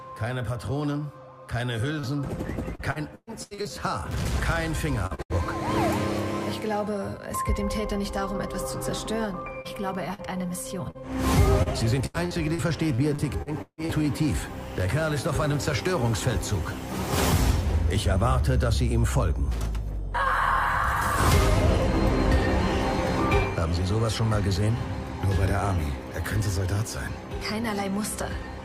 Keine Patronen, keine Hülsen, kein einziges Haar, kein Fingerabdruck. Ich glaube, es geht dem Täter nicht darum, etwas zu zerstören. Ich glaube, er hat eine Mission. Sie sind die Einzige, die versteht, wie er tickt. Denken Sie intuitiv. Der Kerl ist auf einem Zerstörungsfeldzug. Ich erwarte, dass Sie ihm folgen. Haben Sie sowas schon mal gesehen? Nur bei der Army. Er könnte Soldat sein. Keinerlei Muster.